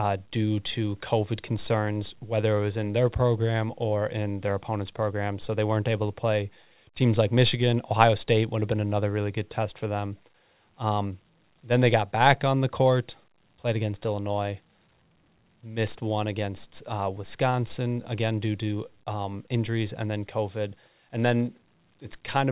uh, due to COVID concerns, whether it was in their program or in their opponent's program. So they weren't able to play teams like Michigan. Ohio State would have been another really good test for them. Um, then they got back on the court, played against Illinois, missed one against uh, Wisconsin again due to um, injuries and then COVID, and then it's kind